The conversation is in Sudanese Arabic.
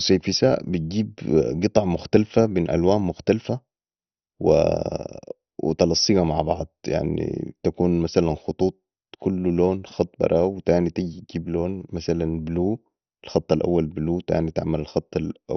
فسيفساء بتجيب قطع مختلفة من الوان مختلفه وتلصقا مع بعض يعني تكون مثلا خطوط كل لون خط براهو وتاني تجي تجيب لون مثلا blue الخط الأول blue وتاني تجي تعمل الخط